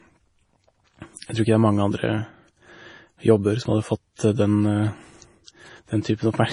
Jeg trur ikke det er mange andre jobber som hadde fått den den typen